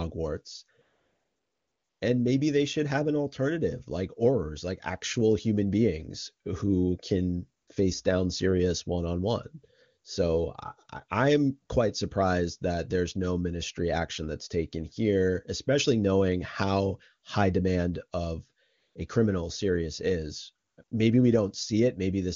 Hogwarts and maybe they should have an alternative like Aurors, like actual human beings who can face down sirius one-on-one so I, I, am quite surprised that there's no ministry action that's taken here especially knowing how high demand of a criminal sirius is maybe we don't see it maybe this